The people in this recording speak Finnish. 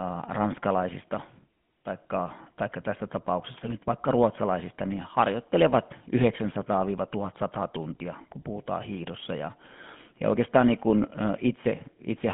ranskalaisista taikka, taikka tässä tapauksessa nyt vaikka ruotsalaisista, niin harjoittelevat 900-1100 tuntia, kun puhutaan hiidossa. Ja, ja oikeastaan niin kun itse, itse